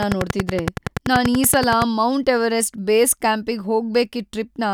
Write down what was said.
ನೋಡ್ತಿದ್ರೆ ನಾನ್‌ ಈ ಸಲ ಮೌಂಟ್ ಎವರೆಸ್ಟ್ ಬೇಸ್ ಕ್ಯಾಂಪಿಗ್ ಹೋಗ್ಬೇಕಿದ್ ಟ್ರಿಪ್ನ